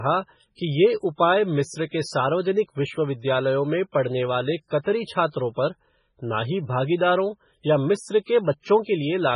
कहा कि ये उपाय मिस्र के सार्वजनिक विश्वविद्यालयों में पढ़ने वाले कतरी छात्रों पर, ना ही भागीदारों या मिस्र के बच्चों के लिए लागू